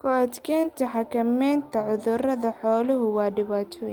Ku adkaanta xakamaynta cudurrada xooluhu waa dhibaato